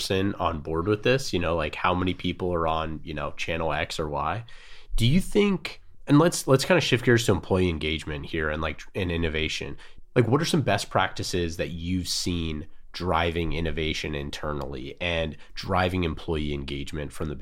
person on board with this. You know, like how many people are on you know channel X or Y. Do you think? And let's let's kind of shift gears to employee engagement here and like and innovation. Like, what are some best practices that you've seen driving innovation internally and driving employee engagement from the